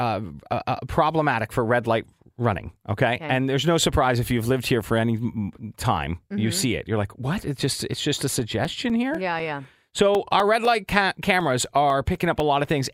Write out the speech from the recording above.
uh, uh, problematic for red light running. Okay? okay? and there's no surprise if you've lived here for any time, mm-hmm. you see it. You're like, what? It's just it's just a suggestion here. Yeah, yeah. So our red light ca- cameras are picking up a lot of things,